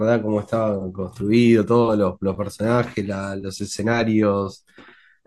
verdad, cómo estaba construido, todos los, los personajes, la- los escenarios,